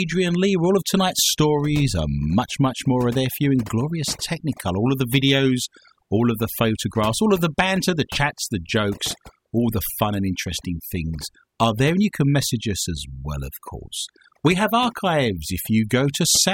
Adrian Lee, where all of tonight's stories are much, much more are there for you in glorious technicolor. All of the videos, all of the photographs, all of the banter, the chats, the jokes, all the fun and interesting things are there, and you can message us as well, of course. We have archives if you go to